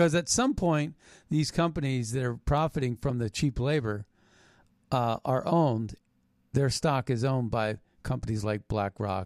at some point, these companies that are profiting from the cheap labor uh, are owned. Their stock is owned by companies like BlackRock